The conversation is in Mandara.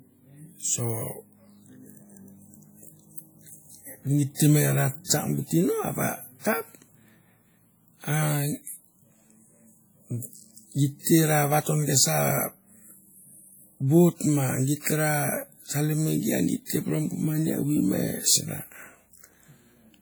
So git te me ra tsang biti no va akap a git te ra vaton ke sa vot ma gi ta ra salim nge gi a gi te poro bu mani a evoi me sana.